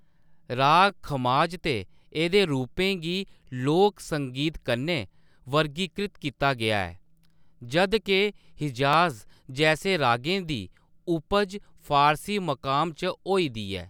राग खमाज ते एह्‌‌‌दे रूपें गी लोक संगीत कन्नै वर्गीकृत कीता गेआ ऐ, जद् के हिजाज़ जैसे रागें दी उपज फारसी मक़ाम च होई दी ऐ।